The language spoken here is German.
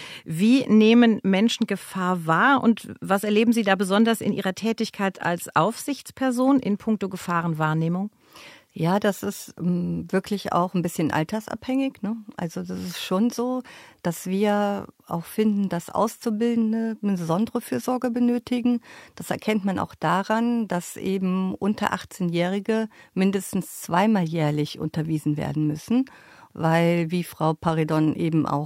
wie nehmen Menschen Gefahr wahr und was erleben Sie da besonders in Ihrer Tätigkeit als Aufsichtsperson in puncto Gefahrenwahrnehmung? Ja, das ist ähm, wirklich auch ein bisschen altersabhängig. Ne? Also das ist schon so, dass wir auch finden, dass Auszubildende eine besondere Fürsorge benötigen. Das erkennt man auch daran, dass eben unter 18-Jährige mindestens zweimal jährlich unterwiesen werden müssen, weil, wie Frau Paridon eben auch